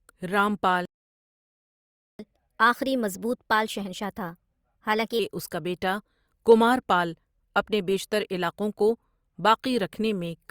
رامپال آخری مضبوط پال شہنشاہ تھا، حالانکہ اس کا بیٹا، کمارپال، اپنے بیشتر علاقوں کوباقی رکھنے میں